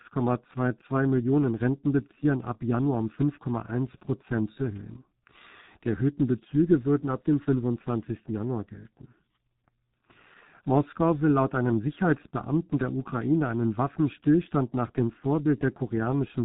6,22 Millionen Rentenbeziehern ab Januar um 5,1 Prozent zu erhöhen. Die erhöhten Bezüge würden ab dem 25. Januar gelten. Moskau will laut einem Sicherheitsbeamten der Ukraine einen Waffenstillstand nach dem Vorbild der koreanischen